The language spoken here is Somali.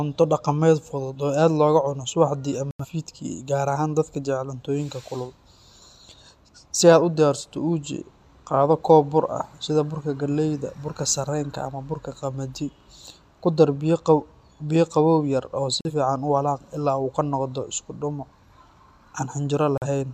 cunto dhaqameed fudud oo aad loogu cuno subaxdii ama fiidkii, gaar ahaan dadka jecel cuntooyinka kulul. Si aad u diyaarsato uji, qaado koob bur ah, sida burka galleyda, burka sarreenka, ama burka qamadi. Ku dar biyo qabow yar oo si fiican u walaaq ilaa uu ka noqdo isku dhumuc aan xinjiro lahayn.